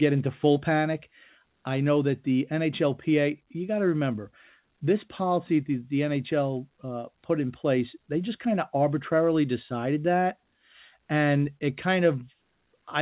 get into full panic. I know that the NHLPA, you got to remember, this policy the, the NHL uh, put in place, they just kind of arbitrarily decided that. And it kind of, I